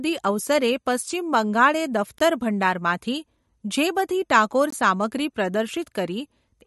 અવસરે પશ્ચિમ બંગાળે દફતર ભંડારમાંથી, જે બધી ટાગોર સામગ્રી પ્રદર્શિત કરી,